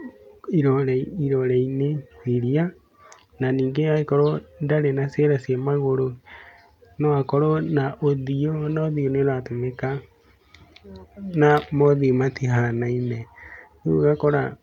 iroreinĩ na nĩngi angĩkorwo ndarĩ na ciara cia magũrũ no akorwo na ũthiũ na ona ũthiũ nĩũratũmĩka na mothiũ matihanaine.